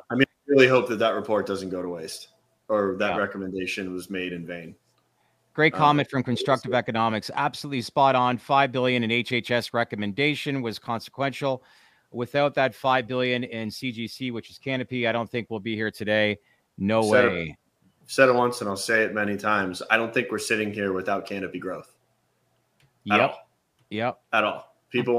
I mean, I really hope that that report doesn't go to waste, or that yeah. recommendation was made in vain. Great um, comment um, from Constructive Economics. Absolutely spot on. Five billion in HHS recommendation was consequential. Without that five billion in CGC, which is Canopy, I don't think we'll be here today. No said way. It, said it once, and I'll say it many times. I don't think we're sitting here without Canopy growth. Yep. All. Yep. At all. People